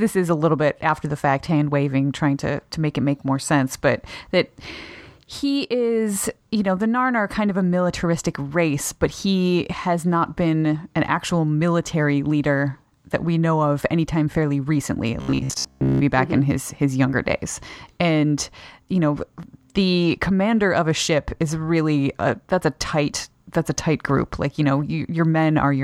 this is a little bit after the fact hand waving trying to to make it make more sense but that he is, you know, the Narn are kind of a militaristic race, but he has not been an actual military leader that we know of anytime fairly recently, at least. I mean, maybe back mm-hmm. in his his younger days, and you know, the commander of a ship is really a, that's a tight that's a tight group. Like, you know, you, your men are your